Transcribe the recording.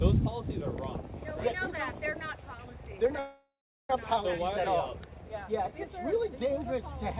those policies are wrong. No, we know that. They're not policies. They're not policies so at all. Yeah, yeah it's really dangerous to have